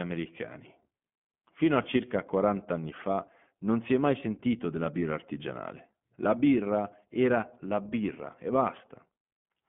americani. Fino a circa 40 anni fa non si è mai sentito della birra artigianale. La birra era la birra e basta.